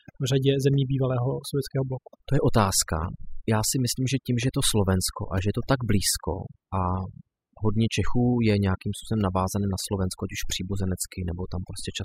eh, řadě zemí bývalého sovětského bloku? To je otázka. Já si myslím, že tím, že to Slovensko a že je to tak blízko a hodně Čechů je nějakým způsobem navázané na Slovensko, ať už příbuzenecky, nebo tam prostě